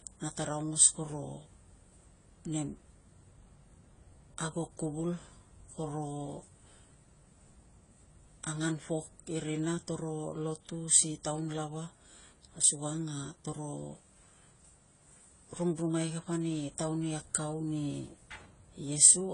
na tara aungos toro nem ago kuvul, koro angan pok i rina, toro lotu si taun lava asukang a toro rungrungai kapa ni taun i akau ani iesu.